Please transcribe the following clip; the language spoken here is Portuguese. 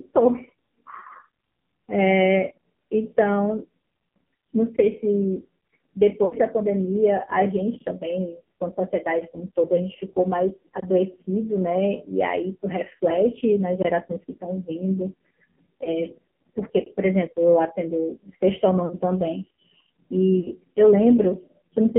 Então, não sei se depois da pandemia, a gente também, quanto sociedade como um todo, a gente ficou mais adoecido, né? E aí isso reflete nas gerações que estão vindo. Porque, por exemplo, eu atendo sexto ao nono também. E eu lembro, eu não sei